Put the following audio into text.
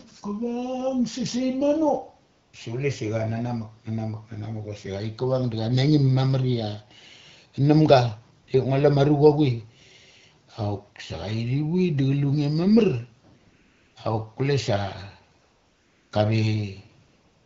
vung saisai mano, sai kule sa cha cha nanamuk na namuk, nanamuk vasa kait da cha nansem mamaria numga ithik ngua iu ama rucha chue. Auk sa cha thait ivi da chalunge mamar, auk kules kave